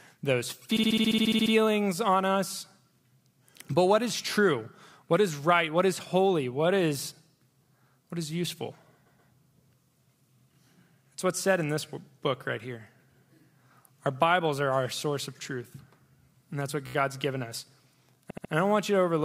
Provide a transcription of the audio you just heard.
those feelings on us. But what is true? What is right? What is holy? What is, what is useful? It's what's said in this book right here. Our Bibles are our source of truth, and that's what God's given us. And I don't want you to